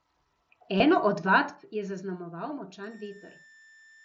Eno od vadb je zaznamoval močan veter.